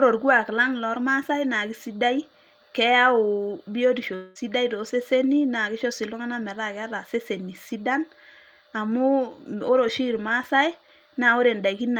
orkuak lang' lormasai na kisidai, keyau biotisho sidai toseseni, na kisho si iltung'anak metaa keeta iseseni sidan, amu ore oshi irmaasai, na ore daiki